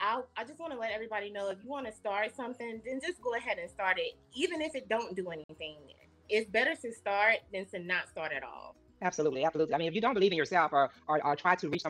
I, I just want to let everybody know if you want to start something, then just go ahead and start it, even if it don't do anything. It's better to start than to not start at all. Absolutely, absolutely. I mean, if you don't believe in yourself or, or or, try to reach some